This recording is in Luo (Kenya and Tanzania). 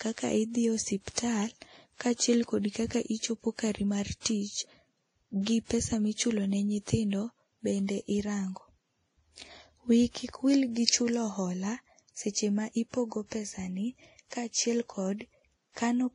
kaka idhi e osiptal, kaachiel kod kaka ichopo kari mar tich, gi pesa michulo ne nyithindo bende irango. Wiyi kik wil gi chulo hola seche ma ipogo pesani kaachiel kod kano